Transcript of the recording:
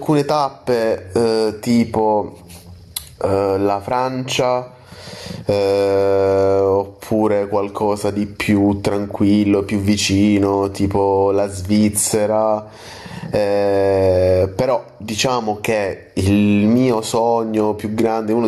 alcune tappe, eh, tipo eh, la Francia, eh, oppure qualcosa di più tranquillo, più vicino, tipo la Svizzera. Eh, però diciamo che il mio sogno più grande, uno